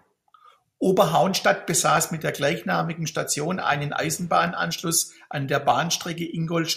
Oberhaunstadt besaß mit der gleichnamigen Station einen Eisenbahnanschluss an der Bahnstrecke